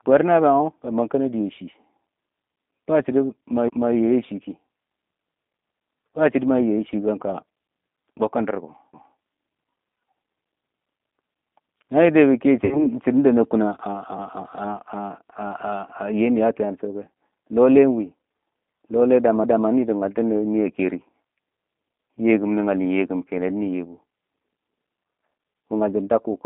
﻿bwɛɛr nabɪyang wɔ ba mang kɛnɛdɪ yɛ shɪ,ba shɪdɔ ma yɪ yɛ shɪ kɪ, ba shɪdɔ ma yɪ shɪ kɪ kan ka a wɪ bɔbkɪn dɪrr kɔ, na bɪ kɛ wɪ shɪ, shɪdɔn da na na kʊn a yɪm nɪyɛ a tɪ yam fɛ bɛ, lɔ lɛ ɪng, lɔ da ma nɪ dɪ ngaltɔ kɛ ɪng nɪ a kɛyɪr rɪ, nɪ ngal nɪ, ɪng yɛkʊm kɛnɛ dɪ nɪɪn Yebu. Bɪ ngal shɪ ɪng dakʊ, ka